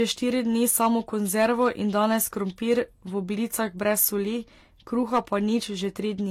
štiri dni samo konzervo in danes krompir v oblicah brez soli, kruha pa nič že tri dni.